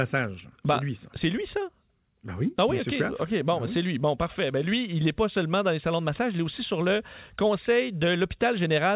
massage. c'est ben, lui, ça. C'est lui, ça? Ben oui. Ah oui, OK. bon, ben c'est lui. Bon, parfait. Ben lui, il est pas seulement dans les salons de massage, il est aussi sur le conseil de l'hôpital général